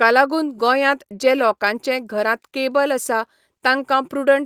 लागून गोंयांत जे लोकांचे घरांत कॅबल आसा, तांकां प्रुडंट